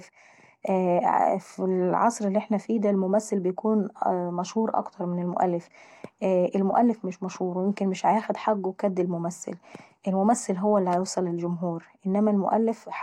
في العصر اللي احنا فيه دا الممثل مشهور فيه اكتر من المؤلف، المؤلف مش مشهور ومش عياخد حقه كد الممثل، الممثل هو اللي بيوصل للجمهور انما المؤلف